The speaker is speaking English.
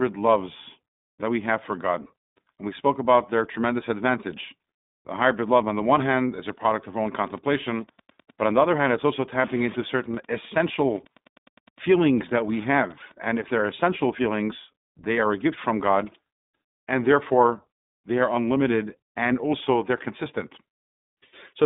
loves that we have for God, and we spoke about their tremendous advantage. The hybrid love, on the one hand, is a product of our own contemplation, but on the other hand, it's also tapping into certain essential feelings that we have. And if they're essential feelings, they are a gift from God, and therefore they are unlimited and also they're consistent. So